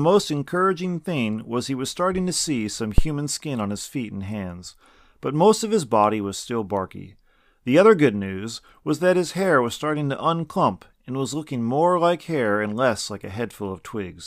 most encouraging thing was he was starting to see some human skin on his feet and hands, but most of his body was still barky. The other good news was that his hair was starting to unclump and was looking more like hair and less like a head full of twigs.